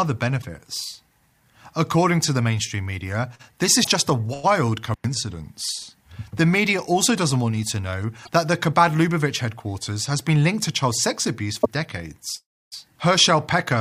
other benefits. According to the mainstream media, this is just a wild coincidence. The media also doesn't want you to know that the Chabad Lubavitch headquarters has been linked to child sex abuse for decades. Herschel Pecker,